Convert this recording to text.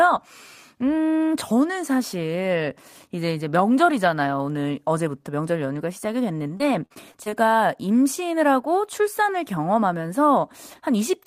음, 저는 사실 이제 이제 명절이잖아요. 오늘 어제부터 명절 연휴가 시작이 됐는데 제가 임신을 하고 출산을 경험하면서 한 20kg